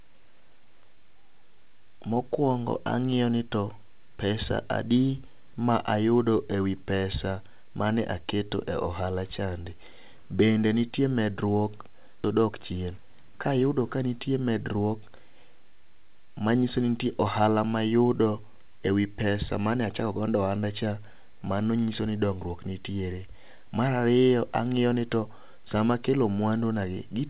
Mokwongo ang'iyo ni to pesa adi ma ayudo ewi pesa mane aketo e ohala chande .Bende nitie medruok dok chien kayudo ka nitie medruok manyiso ni nitie ohala mayudo ewi pesa mane achako go ohanda cha mano nyiso ni dongruok nitiere .Mar ariyo ang'iyo ni to sama akelo mwandu na gi